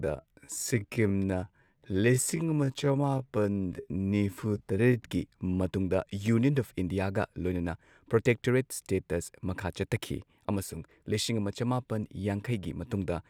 ꯁꯤꯛꯀꯤꯝꯅ ꯂꯤꯁꯤꯡ ꯑꯃ ꯆꯃꯥꯄꯟ ꯅꯤꯐꯨ ꯇꯔꯦꯠꯀꯤ ꯃꯇꯨꯡꯗ ꯌꯨꯅꯤꯌꯟ ꯑꯣꯐ ꯏꯟꯗꯤꯌꯥꯒ ꯂꯣꯏꯅꯅ ꯄ꯭ꯔꯣꯇꯦꯛꯇꯣꯔꯦꯠ ꯁ꯭ꯇꯦꯇꯁ ꯃꯈꯥ ꯆꯠꯊꯈꯤ, ꯑꯃꯁꯨꯡ ꯂꯤꯁꯤꯡ ꯑꯃ ꯆꯃꯥꯄꯟ ꯌꯥꯡꯈꯩꯒꯤ ꯃꯇꯨꯡꯗ